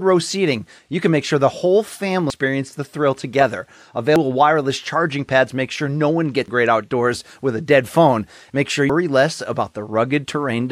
row seating, you can make sure the whole family experience the thrill together. Available dual wireless charging pads make sure no one gets great outdoors with a dead phone. Make sure you worry less about the rugged terrain